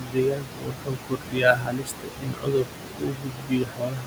deegaanku waxa uu kordhiyaa halista in cudurku u gudbiyo xoolaha.